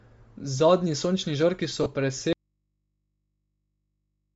Zadnji sončni žarki so presevali